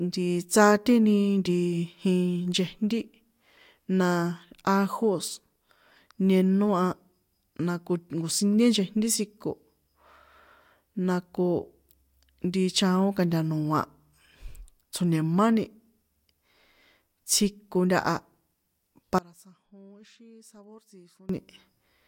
tsateni nti jinchejntí, na ajos, ñeno a, nako nko̱siñé nchejntí tsjiko, na ko ntii nchaon nka̱ta̱no̱a, tsjo̱ni̱máni tsjiko ntaha para